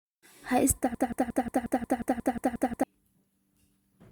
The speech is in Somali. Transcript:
Ha isticmaalin